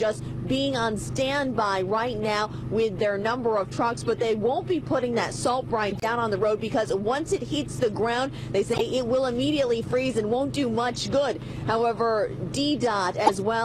just being on standby right now with their number of trucks, but they won't be putting that salt brine, down on the road because once it hits the ground, they say it will immediately freeze and won't do much good. However, DDOT as well